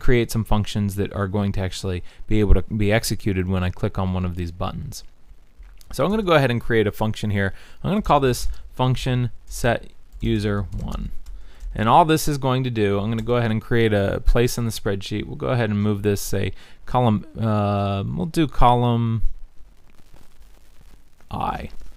create some functions that are going to actually be able to be executed when I click on one of these buttons. So I'm going to go ahead and create a function here. I'm going to call this function set user one. And all this is going to do, I'm going to go ahead and create a place in the spreadsheet. We'll go ahead and move this, say, column, uh, we'll do column i.